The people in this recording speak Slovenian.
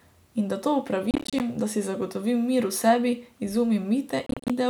In da to upravičim, da si zagotovim mir v sebi, izumim mite in